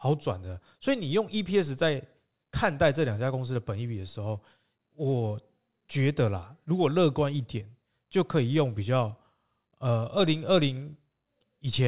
好转的，所以你用 EPS 在看待这两家公司的本益比的时候，我觉得啦，如果乐观一点，就可以用比较呃二零二零以前